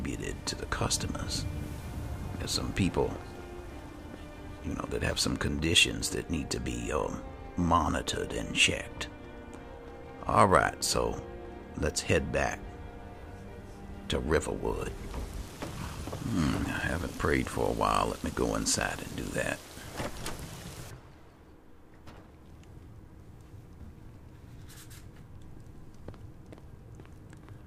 to the customers. There's some people, you know, that have some conditions that need to be um, monitored and checked. All right, so let's head back to Riverwood. Hmm, I haven't prayed for a while. Let me go inside and do that.